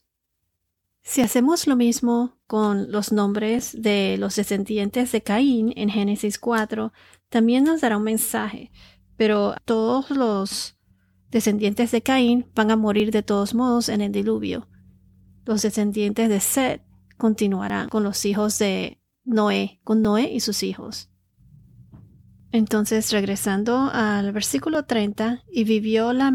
Si hacemos lo mismo con los nombres de los descendientes de Caín en Génesis 4, también nos dará un mensaje, pero todos los descendientes de Caín van a morir de todos modos en el diluvio. Los descendientes de Seth continuarán con los hijos de Noé, con Noé y sus hijos. Entonces, regresando al versículo 30, y vivió